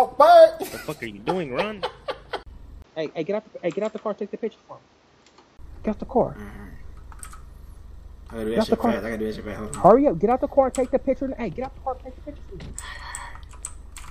Oh bird. What the fuck are you doing? Run. hey, hey, get out the hey, get out the car. Take the picture for him. Get out the car. Mm-hmm. I gotta do that shit fast. I gotta do that shit fast. Hurry up, get out the car, and take the picture. Hey, get out the car, take the picture.